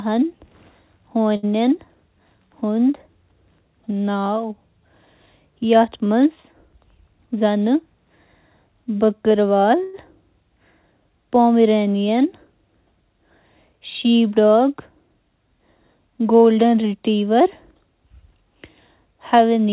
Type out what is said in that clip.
ہٕنٛدۍ چھِ کینٛہہ قٕسٕم: بکھروال ہونۍ، گڈی، شِہ زو، پومرینین،